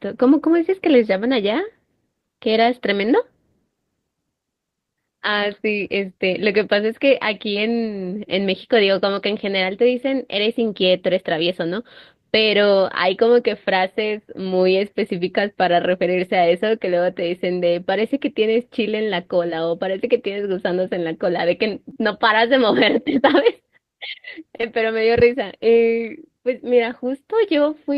¿cómo, cómo dices que les llaman allá? ¿Que eras tremendo? Ah, sí, este, lo que pasa es que aquí en, en México, digo, como que en general te dicen, eres inquieto, eres travieso, ¿no? Pero hay como que frases muy específicas para referirse a eso, que luego te dicen de, parece que tienes chile en la cola o parece que tienes gusanos en la cola, de que no paras de moverte, ¿sabes? Eh, pero me dio risa. Eh, pues mira, justo yo